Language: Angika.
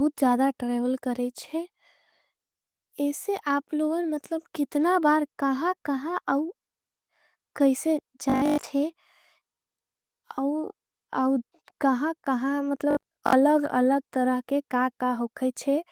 ज़्यादा ट्रैवल करेच्छे। इससे आप लोगन मतलब कितना बार। कहा कहा अव कैसे जायच्छे अव कहा। कहा मतलब अलग अलग तरह के का। का होखेच्छे